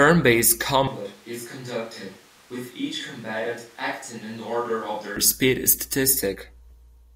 Turn-based combat is conducted, with each combatant acting in order of their speed statistic.